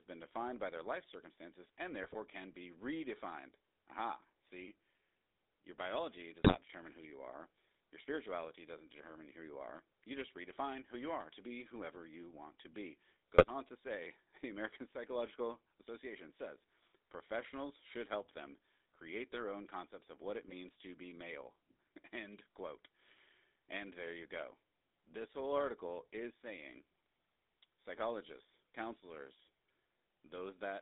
been defined by their life circumstances and therefore can be redefined. Aha, see? Your biology does not determine who you are. Your spirituality doesn't determine who you are. You just redefine who you are to be whoever you want to be. Goes on to say the American Psychological Association says professionals should help them create their own concepts of what it means to be male. End quote. And there you go. This whole article is saying psychologists, counselors, those that